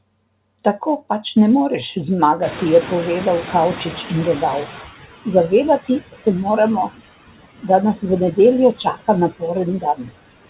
Tako pač ne moreš zmagati,' je povedal Kavčič in dodal: 'Zavedati se moramo, da nas v nedeljo čaka naporen dan.